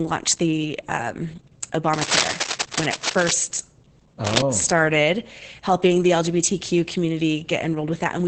launch the um, Obamacare when it first oh. started, helping the LGBTQ community get enrolled with that. And we